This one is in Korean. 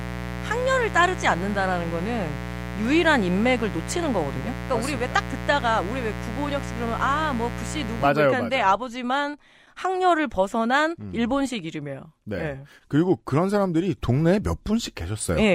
학렬을 따르지 않는다라는 거는 유일한 인맥을 놓치는 거거든요. 그러니까 맞습니다. 우리 왜 딱 듣다가 우리 왜 구본혁 씨 그러면 아 뭐 구씨 누구 그렇는데 뭐 아버지만 학렬을 벗어난 음. 일본식 이름이에요. 네. 네. 그리고 그런 사람들이 동네에 몇 분씩 계셨어요. 네.